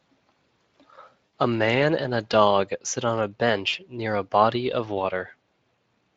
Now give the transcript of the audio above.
A man and a dog sit on a bench near a body of water